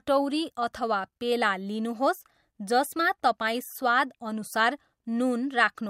कटौरी अथवा पेला लिनुहोस् जसमा तपाईँ स्वादअनुसार नुन